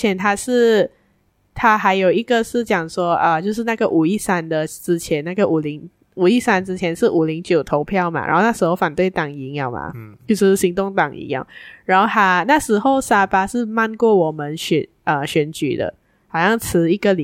且他是，他还有一个是讲说啊，就是那个武夷山的之前那个武林。五一三之前是五零九投票嘛，然后那时候反对党赢了嘛，就是行动党赢，然后他那时候沙巴是慢过我们选呃选举的，好像迟一个礼